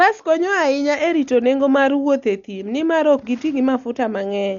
konyo ahinya e rito nengo mar wuoth e thim, nimar ok giti gi mafuta mang'eny.